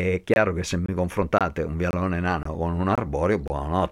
è chiaro che se mi confrontate un vialone nano con un arborio, buonanotte.